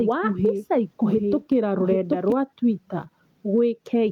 wa ica ikuhi kũhĩtũkĩra rũrenda rũa tũita gwĩ KK